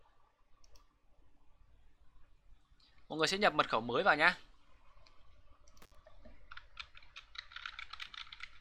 Mọi người sẽ nhập mật khẩu mới vào nhé